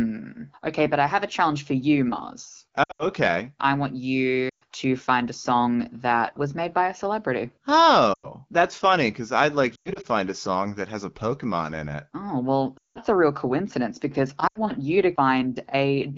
Okay, but I have a challenge for you, Mars. Oh, okay. I want you to find a song that was made by a celebrity. Oh, that's funny because I'd like you to find a song that has a Pokemon in it. Oh, well, that's a real coincidence because I want you to find a